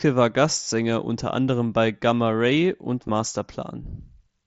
war Gastsänger unter anderem bei Gamma Ray und Masterplan.